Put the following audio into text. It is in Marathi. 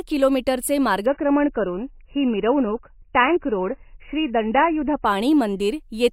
किलोमीटरचे मार्गक्रमण करून ही मिरवणूक टँक रोड, श्री दंडायुधपाणी मंदिर